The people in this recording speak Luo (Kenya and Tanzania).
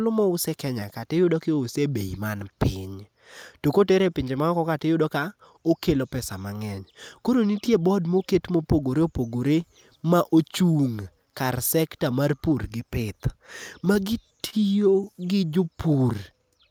mo use e Kenya to iyudo ka iuse e bei man piny. To kotere e pinje ma oko ka tiyudo ka okelo pesa mang'eny. Koro nitiere board moket mopogore opogore ma ochung' kar sector mar pur gi pith. Magitiyo gi jopur